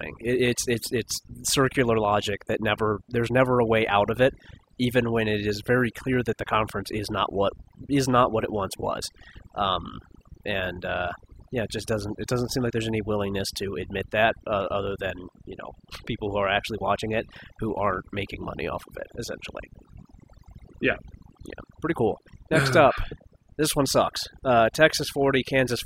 It, it's it's it's circular logic that never there's never a way out of it even when it is very clear that the conference is not what is not what it once was. Um, and uh, yeah, it just doesn't it doesn't seem like there's any willingness to admit that uh, other than you know people who are actually watching it who aren't making money off of it essentially. Yeah, yeah, pretty cool. Next up. This one sucks. Uh, Texas 40, Kansas